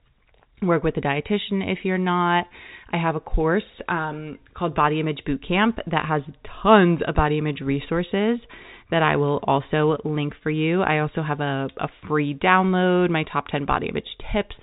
work with a dietitian if you're not. I have a course um, called Body Image Bootcamp that has tons of body image resources that I will also link for you. I also have a, a free download, my top 10 body image tips